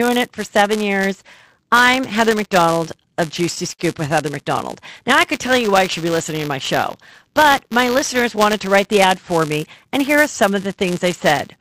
doing it for seven years. I'm Heather McDonald of Juicy Scoop with Heather McDonald. Now, I could tell you why you should be listening to my show, but my listeners wanted to write the ad for me, and here are some of the things they said